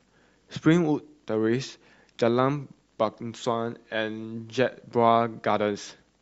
Springwood Terrace Jalan Bangsawan and Jedburgh Gardens